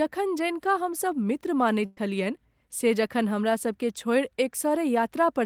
जखन जनिका हमसब मित्र मानैत छलियनि से जखन हमरा सबकेँ छोड़ि एकसरे यात्रा पर